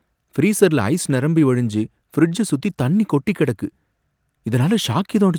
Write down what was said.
ஃப்ரீஸர்ல ice நிரம்பி வழிஞ்சு ஃபிரிட்ஜ சுத்தி தண்ணி கெட்டி கிடக்கு, இதனால ஷாக் ஏதும்